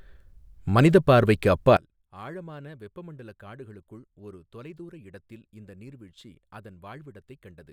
மனித பார்வைக்கு அப்பால், ஆழமான வெப்பமண்டல காடுகளுக்குள் ஒரு தொலைதூர இடத்தில் இந்த நீர்வீழ்ச்சி அதன் வாழ்விடத்தைக் கண்டது.